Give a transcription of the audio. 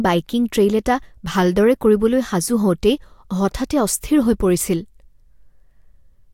biking trail এটা ভালদৰে কৰিবলৈ সাজু হওঁতেই হঠাতে অস্থিৰ হৈ পৰিছিল